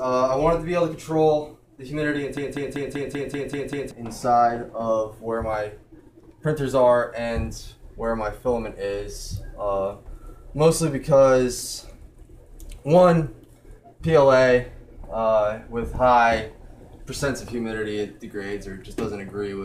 Uh, I wanted to be able to control the humidity and inside of where my printers are and where my filament is. Uh, mostly because, one, PLA uh, with high percents of humidity it degrades or just doesn't agree